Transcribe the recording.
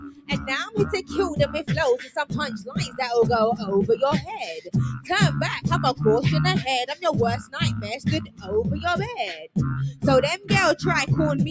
kill them with flows and some punchlines that'll go over your head. Turn back, I'm a caution ahead. I'm your worst nightmare stood over your bed. So them girl try calling